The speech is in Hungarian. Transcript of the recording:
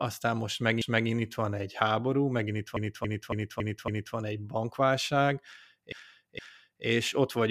aztán most megint itt van egy háború, megint itt van egy bankválság, és ott